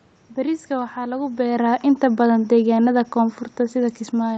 Bariiska waxaa lagu beeraa inta badan deegaanada koonfurta sida Kismaayo.